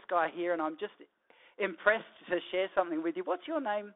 guy here, and I'm just impressed to share something with you. What's your name?